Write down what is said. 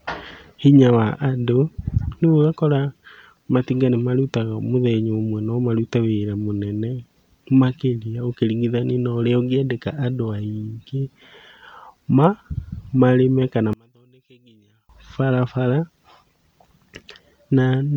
hinya wa andũ. Rĩu ũgakora matinga nĩmarutaga mũthenya ũmwe no marute wĩra mũnene makĩria ũkĩringithania na ũrĩa ũngĩandĩka andũ aiingĩ marĩme kana mathondeke nginya barabara, na